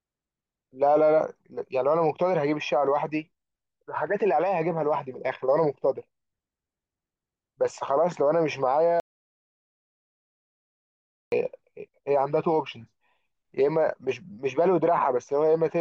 لا لا لا لا، يعني لو انا مقتدر هجيب الشقه لوحدي الحاجات اللي عليا هجيبها لوحدي من الاخر لو انا مقتدر بس خلاص لو انا مش معايا هي هي عندها تو اوبشنز يا اما مش مش بالو دراعها بس هو يا اما